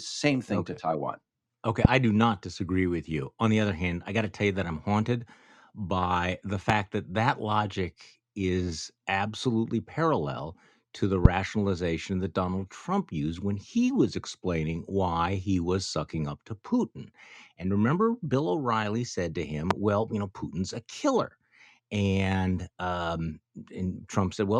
same thing okay. to Taiwan. Okay, I do not disagree with you. On the other hand, I got to tell you that I'm haunted by the fact that that logic is absolutely parallel to the rationalization that Donald Trump used when he was explaining why he was sucking up to Putin. And remember, Bill O'Reilly said to him, Well, you know, Putin's a killer. And, um, and Trump said, Well,